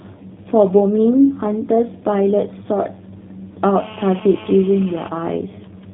for bombing Hunter's pilots sought out targets using their eyes